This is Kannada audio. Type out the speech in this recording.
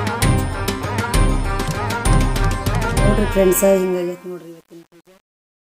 ಫ್ರೆಂಡ್ಸ ಹಿಂಗಾಗೈತೆ ನೋಡ್ರಿ ಇವತ್ತಿನ ಪೂಜೆ